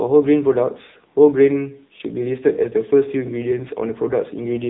for wholegrain products whole grain should be listed as the first few ingredients on the product 's ingredients